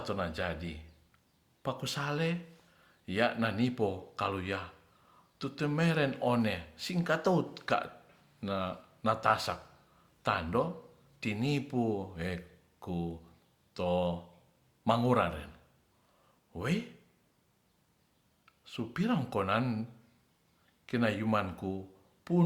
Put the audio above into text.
jadi pakusale ya' na nipo kaluya tutumeren one singkatou ka natasak tando tinipu weku to manguraren wei supirangkonan kinayumanku